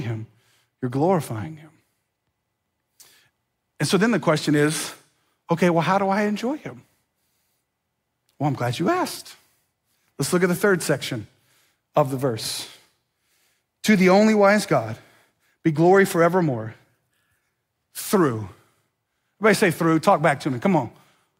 him, you're glorifying him. And so then the question is okay, well, how do I enjoy him? Well, I'm glad you asked. Let's look at the third section of the verse. To the only wise God be glory forevermore through. Everybody say through. Talk back to me. Come on.